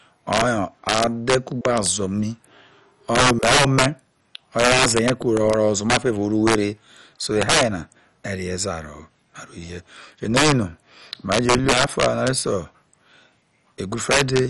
oye ho adhe kugbe azemai oye ho ome ho oye ho adhe kugbeazemai oye ho ome ho ome oye ro aze rei ro wezerbomai fo evac oroso uhwere so ehaa yena mere rehe zaro ho mere ruei uje no ere no mareje ru ehaa ofa no are se good friday